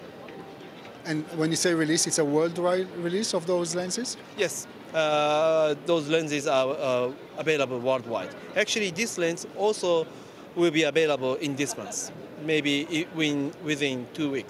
And when you say release, it's a worldwide release of those lenses? Yes, uh, those lenses are uh, available worldwide. Actually, this lens also will be available in this month, maybe in, within two